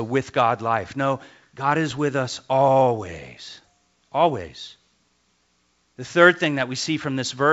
with God life. No, God is with us always. Always. The third thing that we see from this verse